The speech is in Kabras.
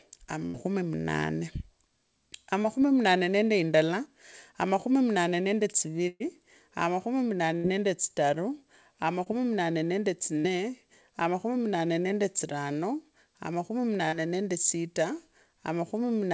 amakhumi munane, amakhumi munane nende ndala, amakhumi munane nende tsiviri, amakhumi munane nende tsitaru, amakhumi munane nende tsinne, amakhumi munane nende tsirano, amakhumi munane nende sita, amakhumi